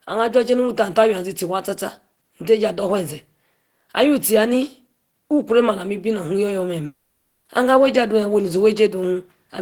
aheen, ajua jie nomu, ta, mta awi, azi-tie, tsa-tsa, mte. esi ador, orr wee-zee, awui tie yaa ni-nu-ukro nem bi nor, oyo-yor meh, ahuen awey, ejie, adoon, yaa, wey ni-zi ih wey esi doon heen ami,